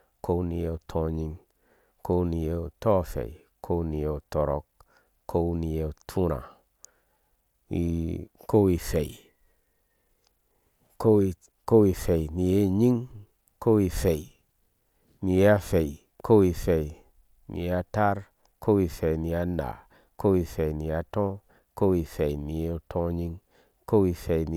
ukou-niye, tɔɔnyiŋ, okou-niyetɔɔhwei, ukouniye tɔɔk, okou-niyetuuraa, ukouy-ihwei, ukou-ihwei-niyeyiŋ, ikou-hwei-niyehweri, ikoihwei-niye taar, ikou-yhwei-niye naa, ikou- ihwei-niyetoo, ikou-ihwei-niye, tɔɔnyiŋ, ikou-luheei